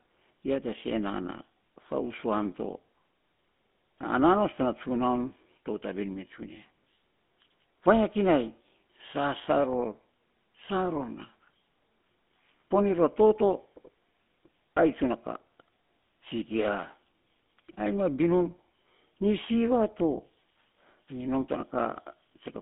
ai ya se nana favusuan to ana nos tana tsunaun tou ta bin me tsunia vainy a kinai sasar ror sa ror na pon iny ror toto ai tsun a ka sikia ainy ma binuiny siva to iny nom to na ka